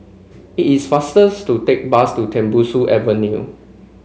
it is faster to take bus to Tembusu Avenue